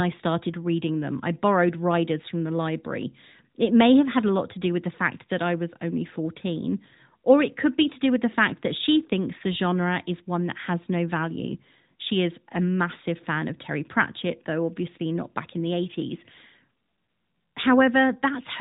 I started reading them. I borrowed Riders from the library. It may have had a lot to do with the fact that I was only 14, or it could be to do with the fact that she thinks the genre is one that has no value. She is a massive fan of Terry Pratchett, though obviously not back in the 80s. However, that's